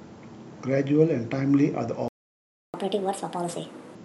gradual and timely are the operative words for policy